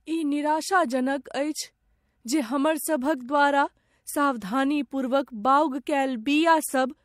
ई निराशाजनक अछि जे हमर सभक द्वारा सावधानीपूर्वक बाउग कएल बीया सब